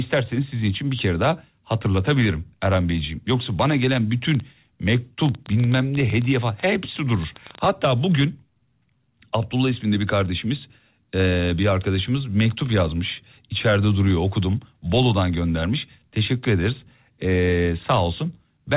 isterseniz sizin için bir kere daha hatırlatabilirim Eren Beyciğim. Yoksa bana gelen bütün mektup bilmem ne hediye falan hepsi durur. Hatta bugün Abdullah isminde bir kardeşimiz e, bir arkadaşımız mektup yazmış. İçeride duruyor okudum. Bolu'dan göndermiş. Teşekkür ederiz. Ee, sağ olsun.